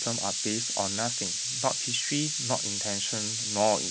are based on nothing not history not intention nor